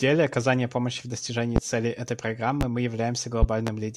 деле оказания помощи в достижении целей этой Программы мы являемся глобальным